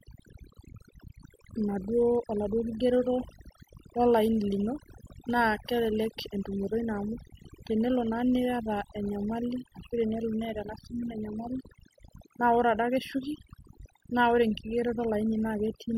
inaduo oladuo kigeroto lolaini lino naa kelelek entumoto ino amu tenelo naa niyata enyamali ashu tenelo neeta ena simu ino enyamali naa ore adake eshuki naa ore enkigeroto olaini naa ketii